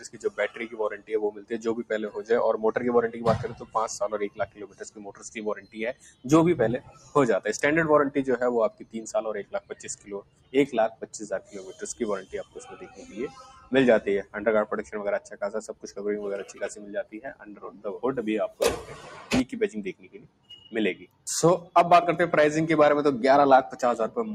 की जो बैटरी की वारंटी है वो मिलती है जो भी पहले हो जाए और मोटर की वारंटी की बात करें तो पाँच साल और एक लाख किलोमीटर्स की मोटर्स की वारंटी है जो भी पहले हो जाता है स्टैंडर्ड वारंटी जो है वो आपकी तीन साल और एक लाख पच्चीस किलो एक लाख पच्चीस हज़ार किलोमीटर्स की वारंटी आपको इसमें देखने के लिए मिल जाती है अंडरग्राउंड प्रोडक्शन वगैरह अच्छा खासा सब कुछ कवरिंग वगैरह अच्छी खासी मिल जाती है अंडर द होड भी आपको e की पैकिंग देखने के लिए मिलेगी सो so, अब बात करते हैं प्राइसिंग के बारे में तो ग्यारह लाख पचास हज़ार रुपये